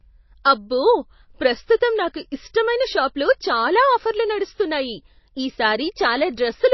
అబ్బో! ప్రస్తుతం నాకు ఇష్టమైన షాప్లో చాలా ఆఫర్లు నడుస్తున్నాయి. ఈసారి చాలా డ్రస్సులు